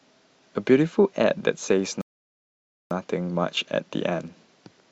a beautiful ad that says nothing much at the end